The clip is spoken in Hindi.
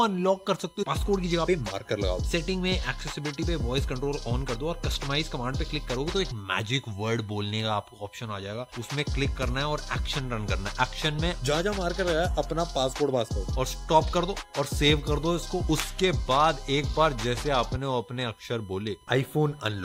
अनलॉक कर सकते हो पासकोड की जगह पे मार्कर लगाओ सेटिंग में एक्सेसिबिलिटी पे वॉइस कंट्रोल ऑन कर दो और कस्टमाइज कमांड पे क्लिक करोगे तो एक मैजिक वर्ड बोलने का आपको ऑप्शन आ जाएगा उसमें क्लिक करना है और एक्शन रन करना है एक्शन में जहां जहां मार्कर लगा अपना पासकोड पास करो और स्टॉप कर दो और सेव कर दो इसको उसके बाद एक बार जैसे आपने अपने अक्षर बोले आईफोन